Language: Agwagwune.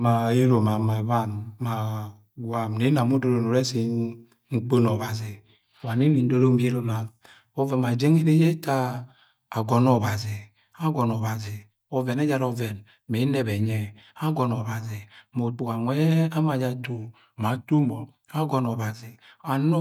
Ma eromam ma bam ma wam ne inan udoro ni ure se nkponoo ọbazi wa ne nni ndoro ma eromam oven ma jeng ye eta agonọ ọbazi. Agọnọ ọbazi ọvẹn ẹjara ọvẹn me ẹnẹb ẹnyi ẹ. Agọnọ ọbazi ma ukpuga nwe ama jẹ ato ma ato mọ. Agọnọ ọbazi ma